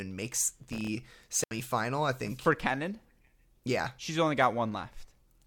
even makes the semifinal. I think for Kenin, yeah, she's only got one left.